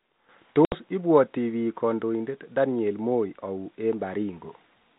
Tos ibuati bik Kandoindet Daniel Moi au eng Baringo